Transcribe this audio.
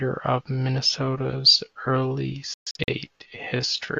of Minnesota's early state history.